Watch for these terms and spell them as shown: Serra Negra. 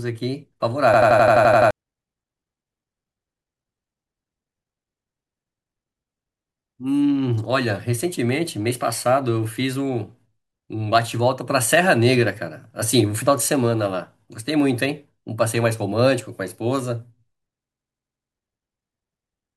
aqui favoráveis. Hum, olha, recentemente, mês passado, eu fiz um, um bate-volta pra Serra Negra, cara. Assim, um final de semana lá. Gostei muito, hein? Um passeio mais romântico com a esposa.